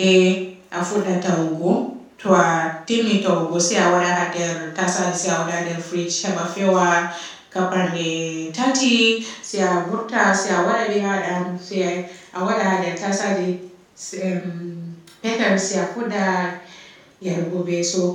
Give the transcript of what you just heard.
se a fudda ta'ogo to a timmi ta'ogo se a wada haa nder tasaje se a wada haa nder frige heba feewa kapande tati se a vurta se a wada biradam se a waada haa nder tasaje se emm petel se a fudda yarugo be sookali.